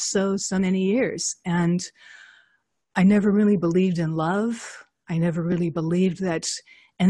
so, so many years. And I never really believed in love. I never really believed that